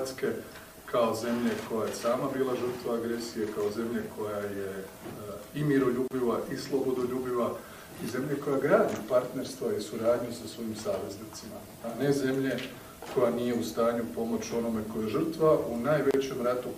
kao zemlje koja je sama bila žrtva agresije, kao zemlje koja je e, i miroljubiva i slobodoljubiva i zemlje koja gradi partnerstva i suradnju sa svojim saveznicima, a ne zemlje koja nije u stanju pomoći onome koje je žrtva u najvećem ratu